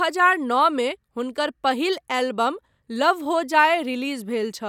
हजार नओमे हुनकर पहिल एल्बम लव हो जाये रिलीज भेल